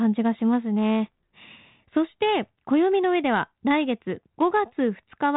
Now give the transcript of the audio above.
感じがしますねそして暦の上では来月5月2日